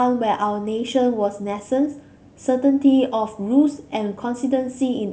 where our nation was nascent certainty of rules and consistency in